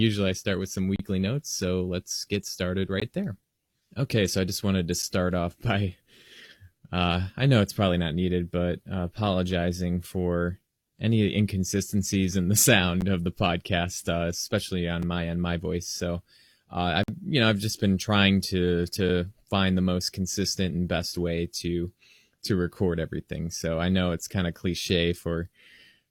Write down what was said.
usually I start with some weekly notes, so let's get started right there. Okay, so I just wanted to start off by uh, I know it's probably not needed, but uh, apologizing for any inconsistencies in the sound of the podcast, uh, especially on my end, my voice. So, uh, I you know I've just been trying to to find the most consistent and best way to to record everything. So I know it's kind of cliche for